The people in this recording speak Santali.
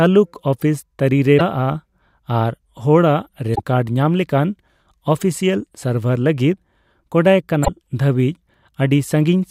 ᱛᱟᱞᱩᱠ ᱟᱹᱯᱤᱥ ᱛᱟᱹᱨᱤᱨᱮ ᱯᱟᱲᱟᱜᱼᱟ, ᱟᱨ ᱦᱚᱲᱟᱜ ᱠᱟᱨᱰ ᱧᱟᱢ ᱞᱮᱠᱟ ᱟᱹᱯᱤᱥᱤᱭᱟᱞ ᱥᱟᱨᱵᱷᱟᱨ ᱞᱟᱹᱜᱤᱫ ᱠᱳᱰᱟᱭᱠᱟᱱᱟᱞ ᱫᱷᱟᱹᱵᱤᱡ ᱟᱹᱰᱤ ᱥᱟᱹᱜᱤᱧ